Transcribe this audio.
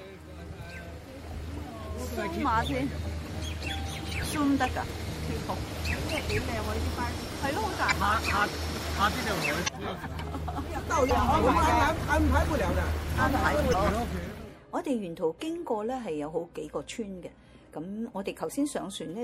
松马先。松得㗎。舒服。咦？幾靚喎呢啲花？系咯，好大下下下邊度海邊。都安排，安排不了的。安排不了。我哋沿途经过咧系有好几个村嘅。咁我哋头先上船咧